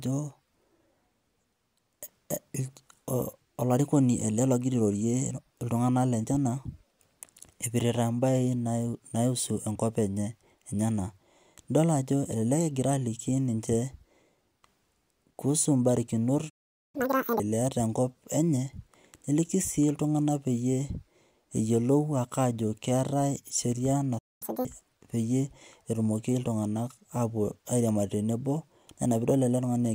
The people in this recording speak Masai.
ajo olarikoni ele logira airorie iltung'anak lenyenak epirita embae naiusu enkop enye naa. Idol ajo elelek egira aliki ninche kuhusu barakinot naagira aendelea tenkop enye neliki sii iltung'anak peyie eyiolou ake aajo keetae sheria nasuji peyie etumoki iltung'anak airiamari tenebo naa ina piidol ele tung'ani egira